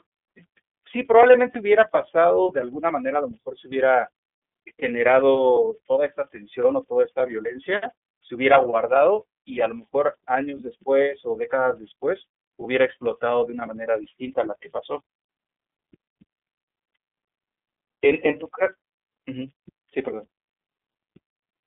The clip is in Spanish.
sí, probablemente hubiera pasado de alguna manera, a lo mejor se hubiera generado toda esta tensión o toda esta violencia, se hubiera guardado y a lo mejor años después o décadas después hubiera explotado de una manera distinta a la que pasó. En, en tu caso, sí, perdón.